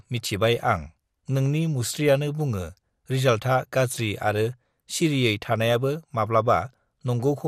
मिथिबाय आं नोंनि मुस्त्रियानो बुङो रिजाल्थआ गाज्रि आरो सिरियै थनायाबो माब्लाबा नंगौखौनो